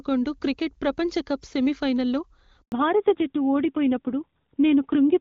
పదకొండు క్రికెట్ ప్రపంచ కప్ సెమీఫైనల్లో భారత జట్టు ఓడిపోయినప్పుడు నేను